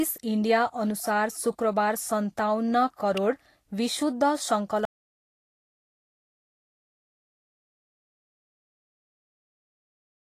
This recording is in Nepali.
इन्डियाअनुसार शुक्रबार सन्ताउन्न करोड विशुद्ध सङ्कलन